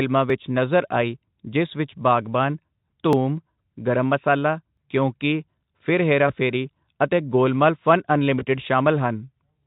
ਫ਼ਿਲਮਾਂ ਵਿੱਚ ਨਜ਼ਰ ਆਈ ਜਿਸ ਵਿੱਚ ਬਾਗਬਾਨ, ਧੂਮ, ਗਰਮ ਮਸਾਲਾ, ਕਿਓਂ ਕੀ, ਫਿਰ ਹੇਰਾ ਫੇਰੀ ਅਤੇ ਗੋਲਮਾਲਃ ਫਨ ਅਨਲਿਮਟਿਡ ਸ਼ਾਮਲ ਹਨ।